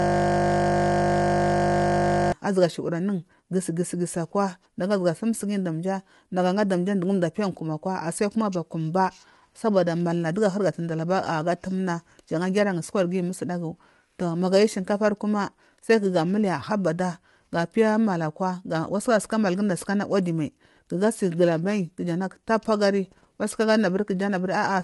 azuwa shur anun bis akowa nagu azuwa sum sumugiyi dam ja magu auga dam ja nagu anga dam ja dugu mdu apiyan kum akuwa soba da malna dum mdu apiya akuwana asi kum akomai girayi usukur guyi musudagu. Maga ayiu shinkafa sai ku gu amudaya habada ga piya malu akuwa suka gu apiya mala uwadi mai gu atundula bayi kuja ana tapu agari wasuka gana bari mala